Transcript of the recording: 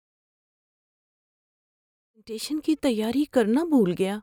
یار! میں آج پریزنٹیشن کی تیاری کرنا بھول گیا۔